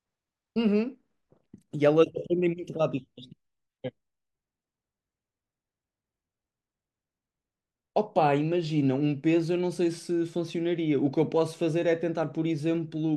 Uhum. E elas aprendem muito rápido. Opa, imagina, um peso eu não sei se funcionaria. O que eu posso fazer é tentar, por exemplo,